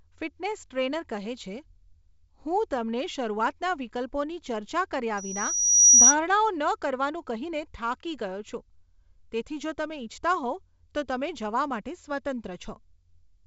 Fitness trainer કહે છે, હું તમને શરૂઆતના વિકલ્પોની ચર્ચા કર્યા વિના ધારણાઓ ન કરવાનું કહીને થાકી ગયો છું, તેથી જો તમે ઇચ્છતા હોવ, તો તમે જવા માટે સ્વતંત્ર છો.